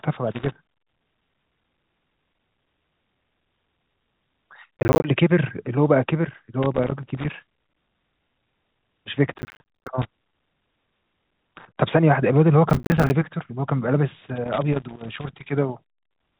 واختفى بعد كده اللي هو اللي كبر اللي هو بقى كبر اللي هو بقى راجل كبير مش فيكتور اه طب ثانية واحدة الواد اللي هو كان بيظهر لفيكتور اللي هو كان بيبقى لابس آه، ابيض وشورت كده و...